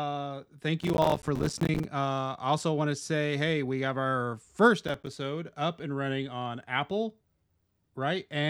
Uh, thank you all for listening. Uh, I also want to say, hey, we have our first episode up and running on Apple, right, and,